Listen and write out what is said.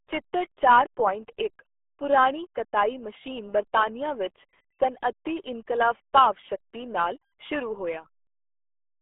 ਚਿੱਤਰ ਚਾਰ ਪੁਆਈਂਟ ਇਕ ਪੁਰਾਣੀ ਕਤਾਈ ਮਸ਼ੀਨ ਬਰਤਾਨੀਅਆਂ ਵਿਚ ਸਨੱਅਤੀ ਇਨਕਲਾਬ ਭਾਵ ਸ਼ਕਤੀ ਨਾਲ ਸ਼ੁਰੂ ਹੋਇਆ।